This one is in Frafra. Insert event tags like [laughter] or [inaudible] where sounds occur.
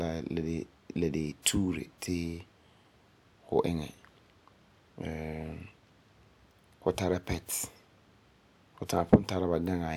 ti la de tuure ti fu iŋɛ [hesitation] fu tara pet. Fu ta'am pugum tara ba baŋɛ